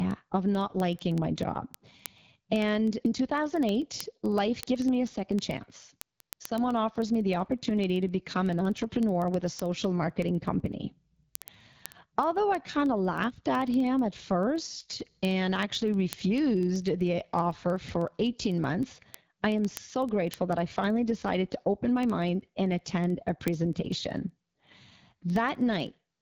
yeah, of not liking my job. And in 2008, life gives me a second chance someone offers me the opportunity to become an entrepreneur with a social marketing company. Although I kind of laughed at him at first and actually refused the offer for 18 months, I am so grateful that I finally decided to open my mind and attend a presentation. That night,